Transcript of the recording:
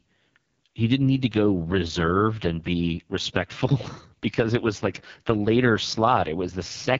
he didn't need to go reserved and be respectful because it was like the later slot. It was the second